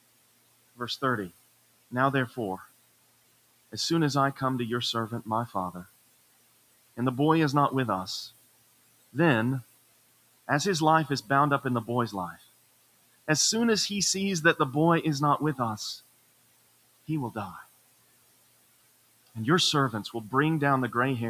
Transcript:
Verse 30 Now therefore, as soon as I come to your servant, my father, and the boy is not with us, then, as his life is bound up in the boy's life, as soon as he sees that the boy is not with us, he will die. And your servants will bring down the gray